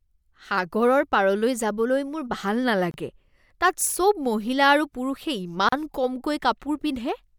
সাগৰৰ পাৰলৈ যাবলৈ মোৰ ভাল নালাগে। তাত চব মহিলা আৰু পুৰুষে ইমান কমকৈ কাপোৰ পিন্ধে।